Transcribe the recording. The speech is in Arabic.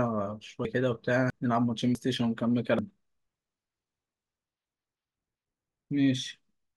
لنا شوية كده وبتاع نلعب ماتشين بلاي ستيشن ونكمل كلامنا ماشي